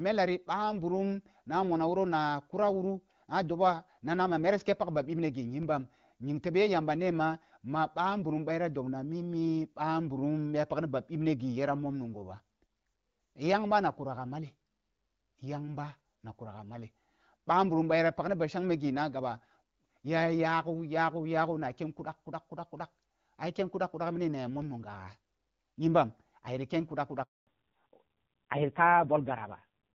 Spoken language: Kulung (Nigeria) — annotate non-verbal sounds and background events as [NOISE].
Mela ri ba nburum na monna wuro na kura wuru a dobo na na ma mere si kya pag ba bibna ghi nyimbam nying tebe yamba ne ma ba nburum ma banmurum ba yera doba mimi ɓa nburum miya pag ni ba bibne ghi nyimbam nying tebe yamba ne ma ba nburum ma ba nburum ba yera doba mimi ɓa nburu miya pag ni ba bibne ghi yera mom nungho ba yang ba na kwa gha male – yang ba na kuragah male ba nburum ba ya pagni ba shengme ghi na gaba [HESITATION] na kyen tudak-kudak-kudak aya kyen kudak-kudak mini na aya mon nungha’ah nyimbam a yer ken kudak-kudak a yer ka boi ghara ba